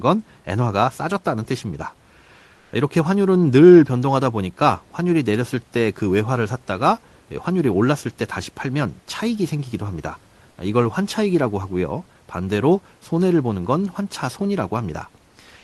건 엔화가 싸졌다는 뜻입니다. 이렇게 환율은 늘 변동하다 보니까 환율이 내렸을 때 그 외화를 샀다가 환율이 올랐을 때 다시 팔면 차익이 생기기도 합니다. 이걸 환차익이라고 하고요. 반대로 손해를 보는 건 환차손이라고 합니다.